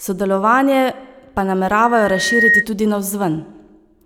Sodelovanje pa nameravajo razširiti tudi navzven.